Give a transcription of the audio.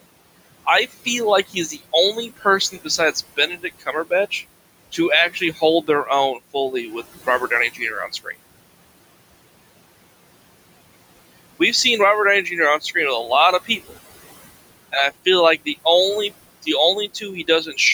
I feel like he's the only person besides Benedict Cumberbatch to actually hold their own fully with Robert Downey Jr. on screen. We've seen Robert Downey Jr. on screen with a lot of people, and I feel like the only the only two he doesn't